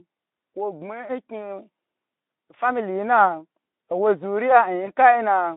wo gbmi n kai famili yi na owo zure ya nyin kayi na